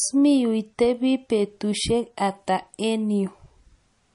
miuitebi betusiek ata eng yu ?